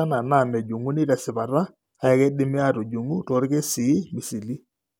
eTurner naa mejung'uni tesipata, kake keidimi aatujung'u toorkesii misili.